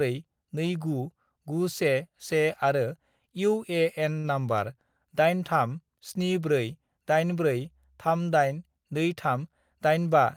99548429911 आरो UAN. Number 837484382385